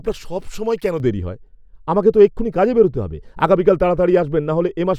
আপনার সবসময় কেন দেরী হয়? আমাকে তো এক্ষুনি কাজে বেরোতে হবে! আগামীকাল তাড়াতাড়ি আসবেন নাহলে এ মাসে